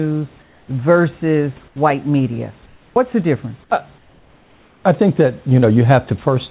news versus white media? What's the difference? Uh, I think that, you know, you have to first